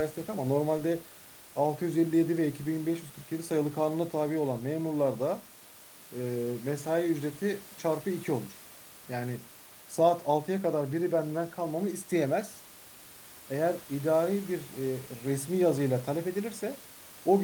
esnek ama normalde 657 ve 2547 sayılı kanuna tabi olan memurlarda e, mesai ücreti çarpı 2 olur. Yani saat altıya kadar biri benden kalmamı isteyemez. Eğer idari bir e, resmi yazıyla talep edilirse o